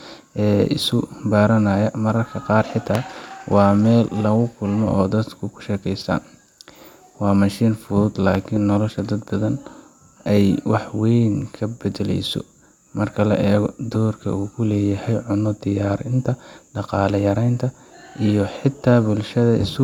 ee isu baranaya. Mararka qaar xitaa waa meel lagu kulmo oo dadku ku sheekaystaan. Waa mashiin fudud, laakiin nolosha dad badan ayuu wax weyn ka beddela. yso Marka la eego doorka uu ku leeyahay cunno diyaarinta, dhaqaale yaraynta, iyo xitaa bulshada isu